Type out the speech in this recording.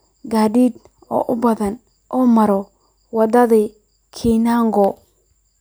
gaadiid aad u badan oo mara wadada koinange